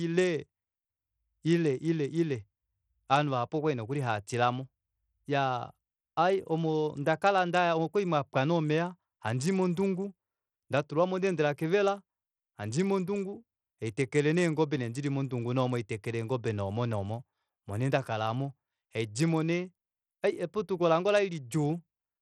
ile ile ile ile ovanhu vahapu okwali nokuli haatilamo iyaa omo ndakala nda okwali mwapwa nee omeva handii mondungu ndatulwamo ndaendela kevela haitekele nee eengobe dili mondungu oomo haitekele nee eengobe nee omo nee omo omonee ndakala aamo haidimo nee ai eputuko lange olali lidjuu